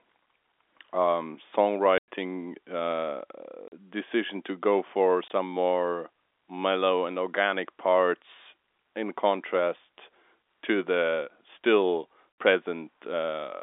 um, songwriting uh, decision to go for some more mellow and organic parts in contrast to the still present uh,